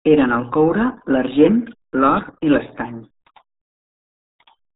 eren el coure, l'argent, l'or i l'estany.